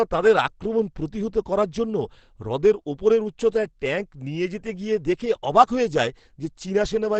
তাদের আক্রমণ প্রতিহত করার জন্য হ্রদের ওপরের উচ্চতায় ট্যাঙ্ক নিয়ে যেতে গিয়ে দেখে অবাক হয়ে যায় যে চীনা সেনাবাহিনী